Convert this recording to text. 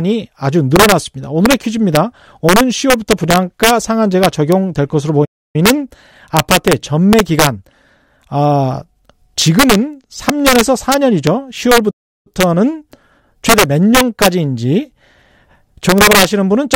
아주 늘어났습니다. 오늘의 퀴즈입니다. 오는 10월부터 분양가 상한제가 적용될 것으로 보이는 아파트의 전매 기간. 아, 지금은 3년에서 4년이죠. 10월부터는 최대 몇 년까지인지 정답을 아시는 분은